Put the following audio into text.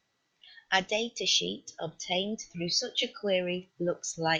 A data sheet obtained through such a query looks like